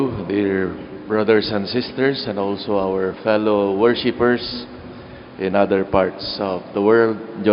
dear brothers and sisters, and also our fellow worshippers in other parts of the world